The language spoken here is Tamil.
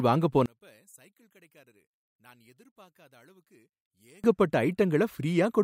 வாங்க போனப்ப, சைக்கிள் கடைக்காரரு நான் எதிர்பாக்காத அளவுக்கு ஏகப்பட்ட ஐட்டங்கள ஃப்ரீயா